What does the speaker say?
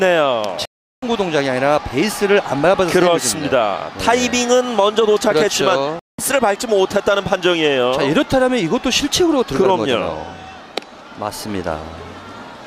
못했네요. 아, 지금은 송구 동작이 아니라 베이스를 안 밟아서 그렇습니다. 네. 타이밍은 먼저 도착했지만 그렇죠. 베이스를 밟지 못했다는 판정이에요. 자 이렇다면 이것도 실책으로 들어간 거죠. 맞습니다.